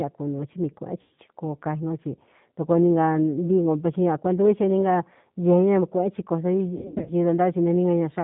ñáku nūu tí mii kuēꞌén thi koo kaji nkó ti doko ni na ntíi ngo pe xi ñaꞌa kueꞌentāūvi xe e n na ēe ña m kuēꞌen thi ko sa íkañido ntá chi ne nínga ña xáa